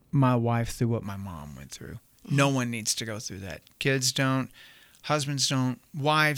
my wife through what my mom went through. Mm-hmm. No one needs to go through that. Kids don't, husbands don't, wives